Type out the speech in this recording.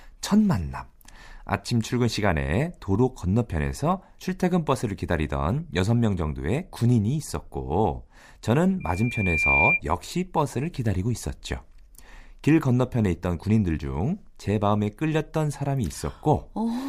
첫 만남. 아침 출근 시간에 도로 건너편에서 출퇴근 버스를 기다리던 6명 정도의 군인이 있었고, 저는 맞은편에서 역시 버스를 기다리고 있었죠. 길 건너편에 있던 군인들 중 제 마음에 끌렸던 사람이 있었고, 오.